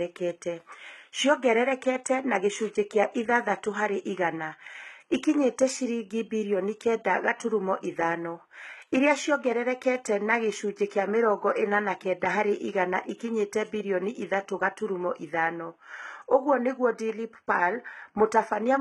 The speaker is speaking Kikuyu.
ciongererekete. Ciongererekete na gĩcunjĩ kĩa ithathatũ harĩ igana. Ikinyĩte ciringi birioni kenda gaturumo ithano. Iria ciongererekete na gĩcunjĩ kĩa mĩrongo ĩna na kenda harĩ igana ikinyĩte birioni ithatu gaturumo ithano. ũguo nĩguo Dilip Pal, mũtabania